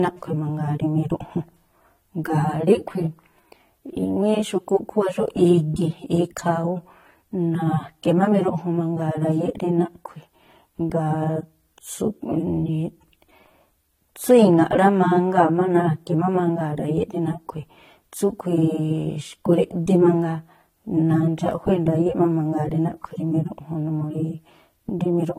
naꞌkhui̱ mangaa̱ rí miruꞌjun. Jngáa̱ ríꞌkhui̱ i̱ꞌwíínꞌ xu̱kúꞌ khúwá xóóꞌ. I̱gi̱, ikhaa ú na̱ke̱ má miruꞌjun mangaa̱ rayéꞌ rí naꞌkhui̱. Jngáa̱ tsú i̱ŋa̱ꞌ rá, mangaa̱ má na̱ke̱ má mangaa̱ rayéꞌ rí naꞌkhui̱. Tsúꞌkhui̱ xkureꞌdi mangaa, nandxaꞌjuée̱ ndayéꞌ má mangaa̱ rí naꞌkhui̱ rí miruꞌjun, numuu rí miruꞌjun